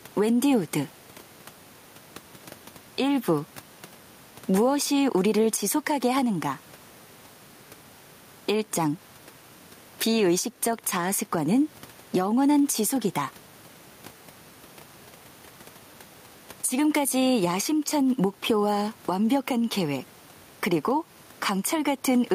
웬디 우드 1부 무엇이 우리를 지속하게 하는가 1장 비의식적 자아 습관은 영원한 지속이다 지금까지 야심찬 목표와 완벽한 계획, 그리고 강철 같은